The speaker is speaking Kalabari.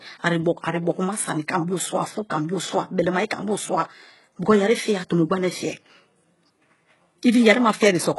o a ibiokuma sani ke anibio swa fun ke anibio swa, belemaye ke anibo swa. Because yeri fiya tom inaogbo ane fige even yerima fiye ye so